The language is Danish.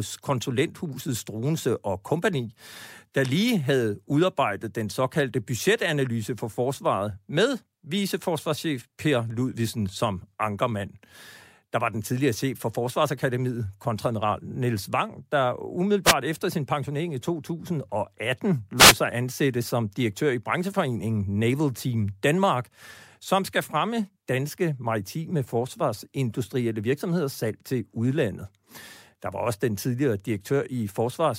konsulenthuset Struense og Kompani, der lige havde udarbejdet den såkaldte budgetanalyse for forsvaret med viceforsvarschef Per Ludvigsen som ankermand. Der var den tidligere chef for Forsvarsakademiet, kontradmiral Niels Wang, der umiddelbart efter sin pensionering i 2018 lod sig ansætte som direktør i brancheforeningen Naval Team Danmark, som skal fremme danske maritime forsvarsindustrielle virksomheder salg til udlandet. Der var også den tidligere direktør i